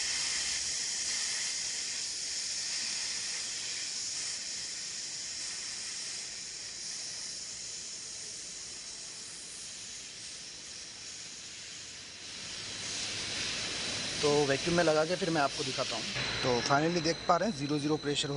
vacuum में लगा के फिर मैं आपको दिखाता हूँ तो फाइनली देख पा रहे हैं ज़ीरो ज़ीरो प्रेशर